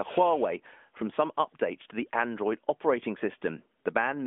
Huawei from some updates to the Android operating system the ban